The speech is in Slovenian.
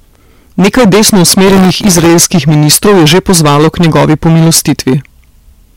Nekaj desno usmerjenih izraelskih ministrov je že pozvalo k njegovi pomilostitvi.